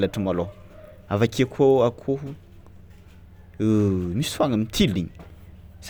malôha avy akeo koa akôho misy foagna mitily